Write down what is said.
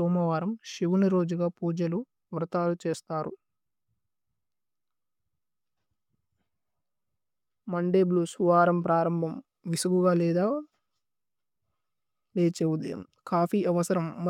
സോമ വരമ് ശിഗുനി രോജ്ഗ പുജ ലു। വ്രതലു ഛേശ്ഥാരു മോന്ദയ്। ബ്ലുഏസ് വരമ് പ്രരമ്ബമ് വിസ്കുഗ ലേദവ് ലേഛേ। ഉദയമ് കാഫി അവസരമ്